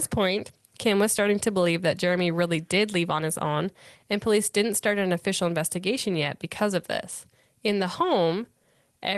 point, Kim was starting to believe that Jeramy really did leave on his own, and police didn't start an official investigation yet because of this. In the home,